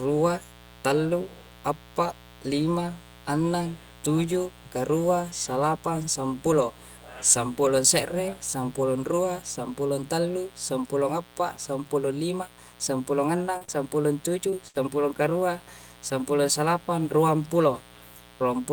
rua, tallu, appa, lima, anang, tuju, karua, salapang, sampulo. Sampulo se're, sompulo rua, sampolo tallu, sampulo ngappa, sampulo lima, sampulo annang, sampulo ntuju, sampulo karua, sampulo salapan, ruang pulo. Ruang